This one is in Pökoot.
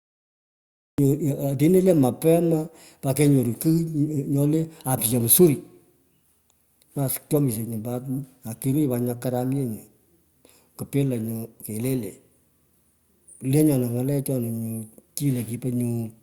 otini le mapema pa kenyeru kigh nyo le afya msori, aas kyomisho nyo pat, akemi pat nyo karam yee nyo. Kubila nyu kulete. Kulenyona nyalechona nyu kighoi kipo nyu